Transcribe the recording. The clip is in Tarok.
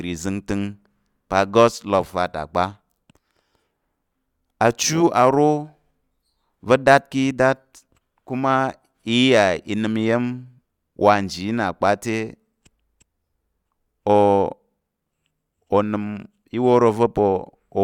ìzəngtəng pa̱ god's loves va ta kpa, achu aro va̱ da̱t ká̱ yi da̱t kuma iya ì əm iya̱m wa nji yi na kpa te, onəm i wor ova̱ pa̱